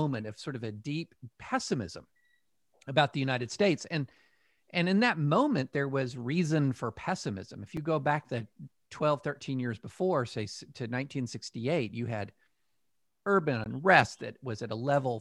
moment of sort of a deep pessimism about the United States. And and in that moment, there was reason for pessimism. If you go back the 12, 13 years before, say to 1968, you had urban unrest that was at a level